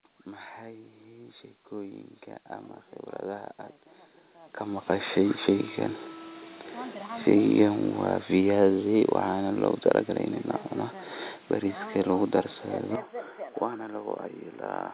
Maxay yihin sheekooyinka ama khibradaha aad ka maqashi sheygan, sheygan wa fiyasi waxana lowtalagalay ina lacuno bariska lagu darsadho wana lugu cayela.